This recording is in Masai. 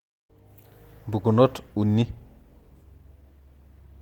Mpukunot uni?